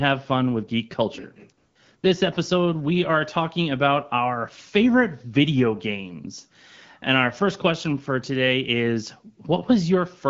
have fun with geek culture. This episode, we are talking about our favorite video games. And our first question for today is What was your first